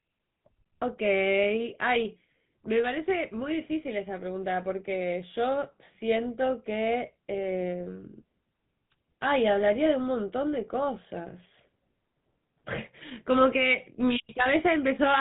Ok. Ay, me parece muy difícil esa pregunta porque yo siento que... eh, Ay, hablaría de un montón de cosas. Como que mi cabeza empezó a